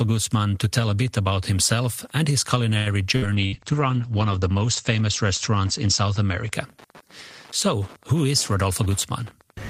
Guzman to tell a bit about himself and his culinary journey to run one of the most famous restaurants in South America. So, who is Rodolfo Guzman?